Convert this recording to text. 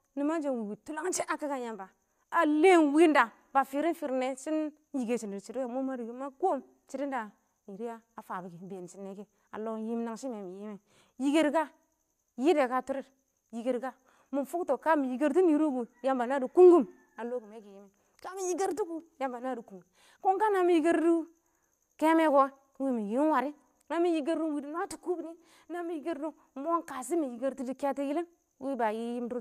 nɪmanshɔ ɪng wɪ tʊlan shɛ a kakan yamba a lɛm wɪda ba fɪrɪn fɪrɪne shɪ ɪng yɪkɛr shɪ dɪ shɪdɪ wɪnda ɪng mɔ ma rɪke ma kɔɔm shidɔn da a fabɔ ɪng been dɪ shɪnɪ nɛ kɛ a lɔ yɪm nangshɪ mɛ mɪ yɪm mɛ yɪkɛr ka yɪdɛ ka tʊrɪd yɪkɛr, mɪ fʊktɔ ka mɪ yɪkɛrtʊ nɪ nɪ wʊ kʊ yamba nadɪ kungkʊm a lɔ kɪm ma kamɪ yɪkɛr tʊ yamba nadɪ kungkun ka nami yɪkardʊ kɛmɛ kʊ ɪng mɪ yɪm warɪ ngwi dɪ nwatɔ kubini nami yɪkɛrdu ɪng mo ɪng kashɔ mɪ yikɛrtu dɪ ketu yilin wɪ ba